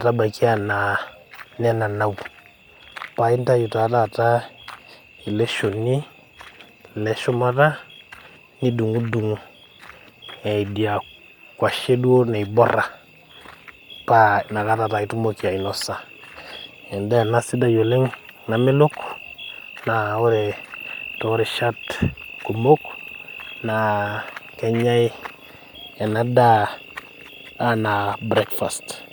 ometabaiki anaa nenanau paaintayu taa tataa eleshoni leshumata nidung'udung' eh idia kuashi duo naiborra, paa nakata taa itumoki ainosa. Endaa ena sidai oleng' namelok naa ore toorishat kumok naa kenyai enadaa anaa  breakfast.